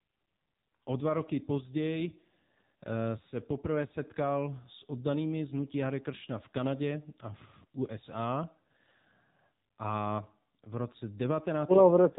O dva roky později eh, se poprvé setkal s oddanými z Nutí Hare Kršna v Kanadě a v USA a v roce 19... Bylo v roce